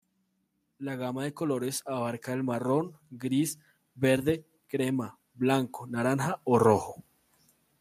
La gama de colores abarca el marrón, gris, verde, crema, blanco, naranja o rojo.